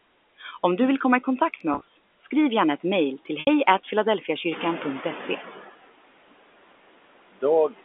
Om du vill komma i kontakt med oss, skriv gärna ett mejl till hejfiladelfiakyrkan.se. Dag